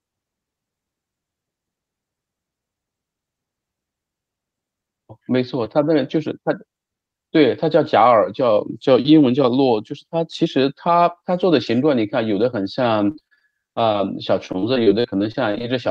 没错，它那个就是它对，它叫假饵，叫叫英文叫落，就是它其实它它做的形状，你看有的很像，啊小虫子，有的可能像一只小